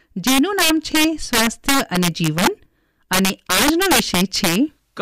જેનું નામ છે સ્વાસ્થ્ય અને જીવન અને આજનો વિષય છે